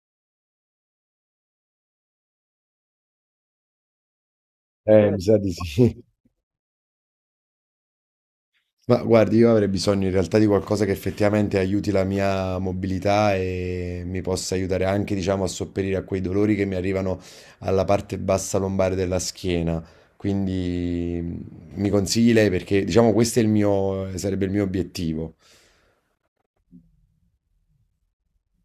Eh, mi sa di sì. Ma guardi, io avrei bisogno in realtà di qualcosa che effettivamente aiuti la mia mobilità e mi possa aiutare anche, diciamo, a sopperire a quei dolori che mi arrivano alla parte bassa lombare della schiena. Quindi mm, mi consigli lei perché, diciamo, questo è il mio, sarebbe il mio obiettivo.